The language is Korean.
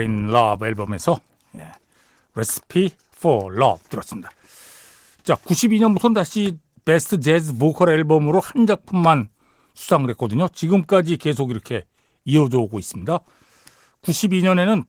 In Love 앨범에서 예, Recipe for Love 들었습니다. 자, 92년부터는 다시 베스트 재즈 보컬 앨범으로 한 작품만 수상을 했거든요. 지금까지 계속 이렇게 이어져 오고 있습니다. 92년에는